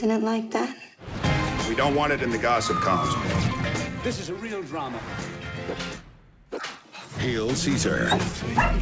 it like that? We don't want it in the gossip columns. This is a real drama. Hail Caesar.